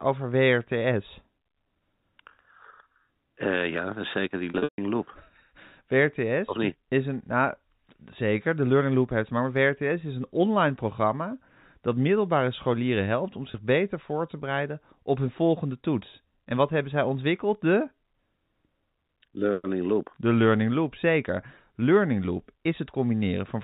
over WRTS? Eh, ja, dat is zeker die learning loop. WRTS is een, nou zeker, de learning loop heeft maar, maar WRTS is een online programma dat middelbare scholieren helpt om zich beter voor te bereiden op hun volgende toets. En wat hebben zij ontwikkeld? De Learning loop. De learning loop, zeker. Learning loop is het combineren van